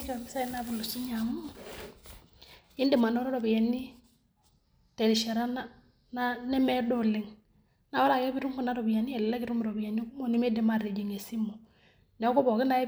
oropiyiani napulusunyie amuu, iidim anoto iropiyiani terishata nemiado oleng. Naa oore aake peyie eitum kuna ropiyiani iidim anoto iropiyiani kumok nemiidim aatijing' esimu. Niaku pooki ake